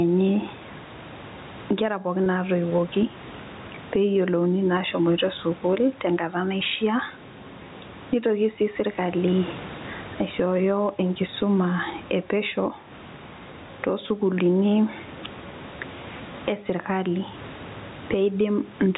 enye ,nkera pookin ntaiwoki pee eyakikishae ajo eshomoito sukul tenkata naishaa ,nitoki sii sirkali aishoyo enkisuma epesho toosukulini eserkali pee eidim